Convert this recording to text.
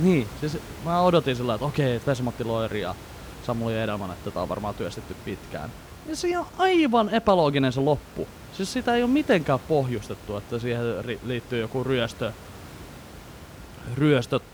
niin, siis mä odotin sillä että okei, että Vesmatti Loiri ja Samuli Edelman, että tätä on varmaan työstetty pitkään. Niin se on aivan epälooginen se loppu. Siis sitä ei ole mitenkään pohjustettu, että siihen liittyy joku ryöstö,